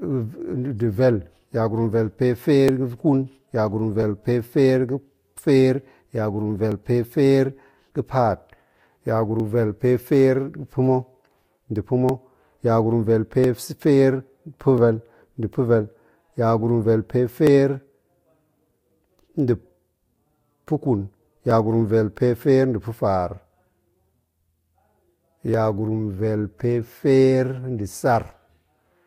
Ga̱ da̱ vel. yagurum vel pe feer ga̱ ƙun, yagurum vel pe feer ga̱ feer, yagurum vel pe feer ga̱ paat, yagurum vel pe feer ga̱ pa̱ma̱, nda̱ pa̱ma̱, yagurum vel pe feer ga̱ pa̱vel, nda̱ pa̱vel, yagurum vel pe feer nda̱ pa̱ƙun, yagurum vel pe feer nda̱ pa̱faar, yagurum vel pe feer nda̱ sar,